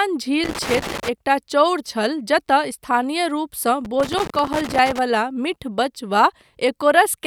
झील क्षेत्र एकटा चओर छल जतय स्थानीय रूपसँ बोजो कहल जाय वला मीठ बच वा एकोरस